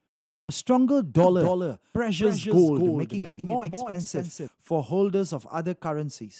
a stronger dollar pressures gold making it more expensive for holders of other currencies